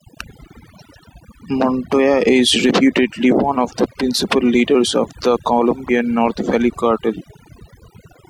Montoya is reputedly one of the principal leaders of the Colombian North Valley cartel.